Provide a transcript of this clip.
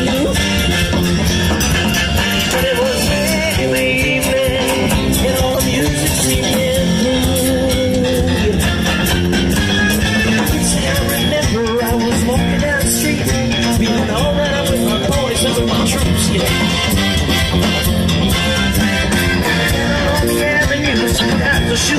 to